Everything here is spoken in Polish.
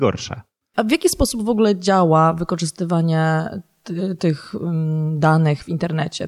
gorsza. A w jaki sposób w ogóle działa wykorzystywanie tych mm, danych w internecie.